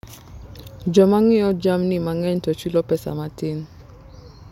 Joma ng'iewo jamni mang'eny to chulo pesa matin.